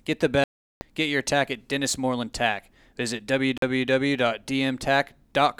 Get the best, get your tack at Dennis Moreland Tack. Visit www.dmtack.com